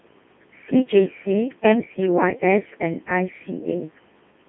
C J C M C Y S and I C A